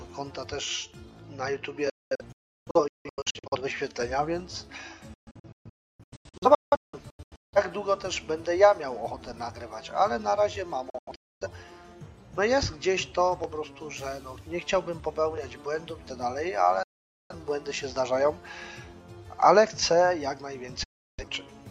konta też na YouTubie tylko i wyłącznie pod wyświetlenia, więc zobaczymy. Jak długo też będę ja miał ochotę nagrywać, ale na razie mam ochotę, bo no jest gdzieś to po prostu, że no nie chciałbym popełniać błędów i tak dalej, ale błędy się zdarzają, ale chcę jak najwięcej zakończyć.